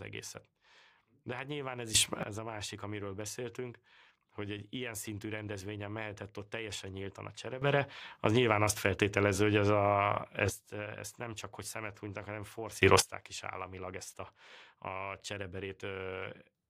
egészet. De hát nyilván ez is ez a másik, amiről beszéltünk, hogy egy ilyen szintű rendezvényen mehetett ott teljesen nyíltan a cserebere, az nyilván azt feltételező, hogy ez a, ezt, ezt nem csak hogy szemet hunytak, hanem forszírozták is államilag ezt a, a csereberét.